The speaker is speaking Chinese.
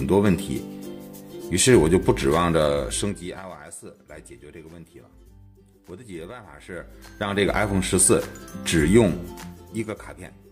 多问题。于是我就不指望着升级 iOS 来解决这个问题了。我的解决办法是让这个 iPhone 十四只用一个卡片，